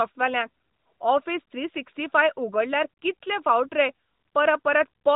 office three sixty five उगडल्यार कितले फावट रे परपरत